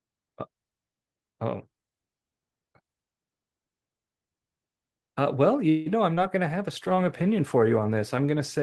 Uh, Oh, uh, well, you know, I'm not going to have a strong opinion for you on this. I'm going to say